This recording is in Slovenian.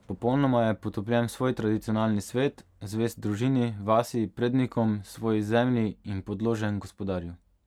Popolnoma je potopljen v svoj tradicionalni svet, zvest družini, vasi, prednikom, svoji zemlji in podložen gospodarju.